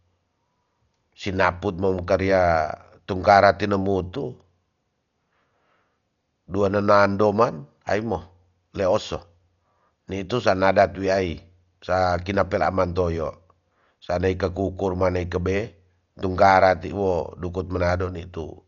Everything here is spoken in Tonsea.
sinaput mo karia tungkara tinawutu dua nenando man aimo leoso nitu se nadat wiai sa kina pela mantoyo sanei ka kukur mane kebe tungkara ti wo dukut manado nitu